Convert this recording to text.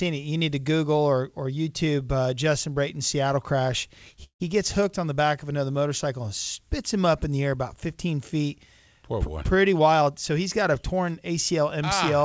seen it, you need to Google or, or YouTube uh, Justin Brayton Seattle crash. He gets hooked on the back of another motorcycle and spits him up in the air about 15 feet. Poor boy. P- pretty wild. So he's got a torn ACL, MCL,